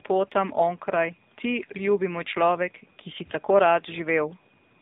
lepo tam onkraj, ti, ljubi moj človek, ki si tako rad živel.